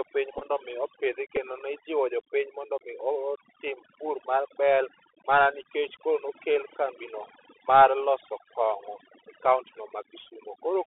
jopiny mondo omi opidhi kendo ne ijiwo jopiny mondo omi otim pur mar bel mana nikech ko nokel kambino mar loso kong'o,e kaontino ma Kisumo. Koro